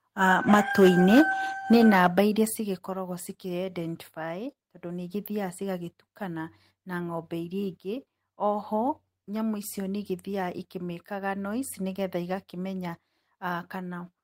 matũ-inĩ nĩ namba iria cĩgĩkoragwo cĩkĩ identify tondũ nĩigĩthiaga cigagĩtukana na ng'ombe iria ĩngĩ oho nyamũ icio nĩigĩthiaga ĩkĩmĩkaga noise nĩgetha igakĩmenya, kana